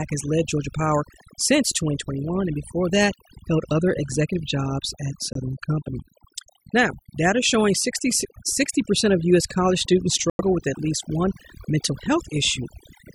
has led Georgia Power since 2021 and before that held other executive jobs at Southern Company. Now, data showing 60, 60% of U.S. college students struggle with at least one mental health issue.